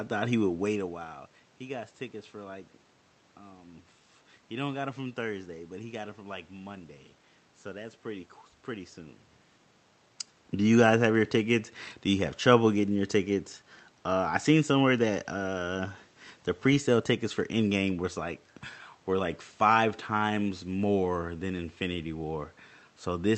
thought he would wait a while. He got tickets for like um he don't got it from Thursday, but he got it from like Monday. So that's pretty pretty soon. Do you guys have your tickets? Do you have trouble getting your tickets? Uh, I seen somewhere that uh, the pre-sale tickets for Endgame was like were like five times more than Infinity War. So this